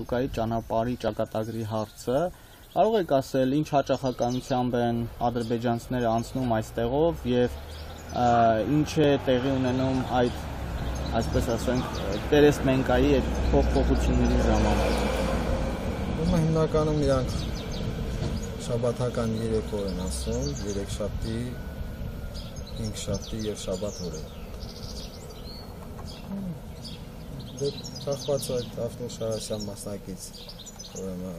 շուկայի ճանապարհի ճակատագրի հարցը, Կարող եք ասել ինչ հաճախականությամբ են ադրբեջանցիները անցնում այստեղով եւ ինչ է տեղի ունենում այդ այսպես ասենք, Տերեսմենկայի այդ փոփոխությունների ժամանակ։ Ուրեմն հիմնականում իրանք շաբաթական 3 օր են ասում, 3 շաբթի, 5 շաբթի եւ շաբաթ օրը։ Դե ծախված այդ ավտոշարասյան մասնակից ուրեմն